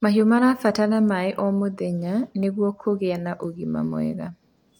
mahiũ marabatara maĩ o mũthenya nĩguo kugia na ũgima mwega